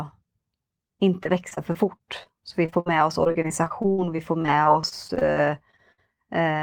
inte växa för fort. Så vi får med oss organisation, vi får med oss eh,